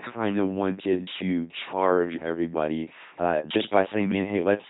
kind of wanted to charge everybody uh, just by saying, "Man, hey, let's